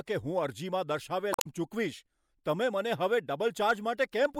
કે હું અરજીમાં દર્શાવેલ ચૂકવીશ. તમે મને હવે ડબલ ચાર્જ માટે કેમ